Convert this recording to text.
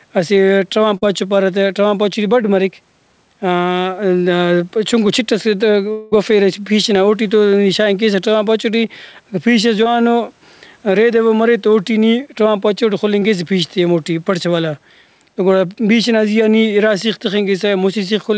اسہ ٹرغان پاچو پارہ تہ ٹرغان پاچو ٹی بھڈ مریک چُنکو چِٹ سے تہ گوفیرہ پیش ئنا اوٹی تو نی شاغنگ ٹرغان پاچو ٹی اگہ پیش ئس جوانو ریدوو تو اوٹی نی ٹرغان پاچو ٹی خُلنگ کیسہ پیش تے ہموٹی پڑچ والا تو گڑا بیش ئنا زیہا نی اِرا سیخ تخنگ کیسہ مُسہ سیخ